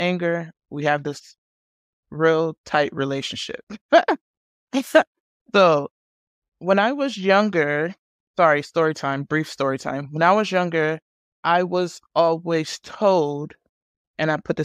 anger, we have this real tight relationship. so when I was younger, sorry, story time, brief story time. When I was younger, I was always told, and I put this